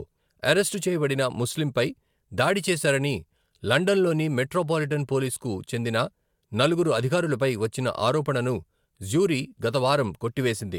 Arrest చేయబడిన ముస్లింపై దాడి చేసారని లండన్లోని మెట్రోపాలిటన్ పోలీస్కు చెందిన నలుగురు అధికారులపై వచ్చిన ఆరోపణను జ్యూరీ గత వారం కొట్టివేసింది.